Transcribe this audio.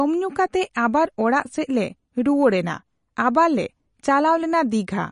ᱡᱚᱢᱼᱧᱩ ᱠᱟᱛᱮ ᱟᱵᱟᱨ ᱚᱲᱟᱜ ᱥᱮᱡ ᱞᱮ ᱨᱩᱣᱟᱹᱲᱱᱟ᱾ ᱟᱵᱟᱨ ᱞᱮ ᱪᱟᱞᱟᱣ ᱞᱮᱱᱟ ᱫᱤᱜᱷᱟ᱾